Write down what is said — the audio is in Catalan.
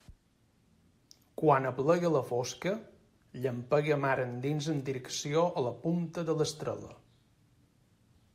Quan aplega la fosca, llampega mar endins en direcció a la punta de l'Estrela.